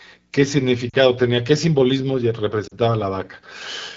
qué significado tenía, qué simbolismos y representaba la vaca.